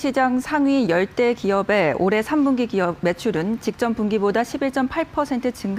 시장 상위 10대 기업의 올해 3분기 기업 매출은 직전 분기보다 11.8%